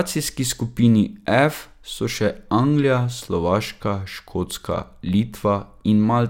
skupini F so še Anglija, Slovaška, Škotska, Litva in